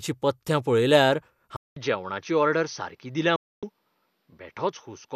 पथ्यां पळयल्यार हावें जेवणाची ऑर्डर सारकी दिल्या बेठोच हुस्कोसो